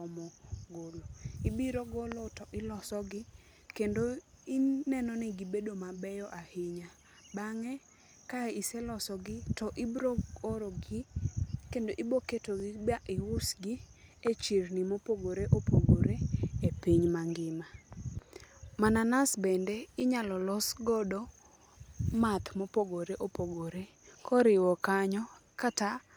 golo. Ibiro golo to ilosogi kendo ineno ni gibedo mabeyo ahinya. Bang'e ka iselosogi to ibro orogi kendo iboketogi ba iusgi e chirni mopogore opogore e piny mangima. Mananas bende inyalo losgodo math mopogore opogore, koriwo kanyo kata